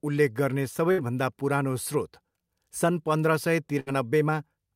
उल्लेख गर्ने सबैभन्दा पुरानो स्रोत सन् पन्द्र सय तिरानब्बेमा